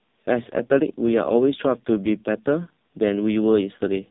as athlete we are always to be better than we were yesterday